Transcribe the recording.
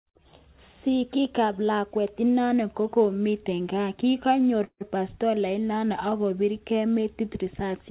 Sigik ap lakwet inano kokimiten gaa kikonyor bastola inano ak kopirnge metit risasiat